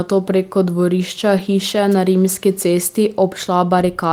nato preko dvorišča hiše na Rimski cesti obšla barikade.